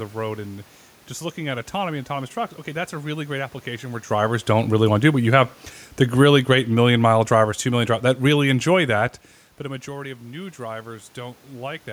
the road and just looking at autonomy and autonomous trucks. Okay, that's a really great application where drivers don't really want to do, but you have the really great million mile drivers, two million drivers that really enjoy that, but a majority of new drivers don't like